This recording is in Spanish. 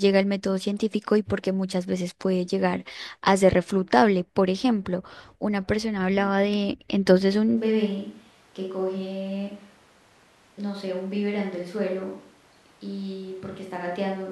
llega el método científico y porque muchas veces puede llegar a ser refutable. Por ejemplo, una persona hablaba de entonces un bebé que coge, no sé, un biberón del suelo y porque está gateando,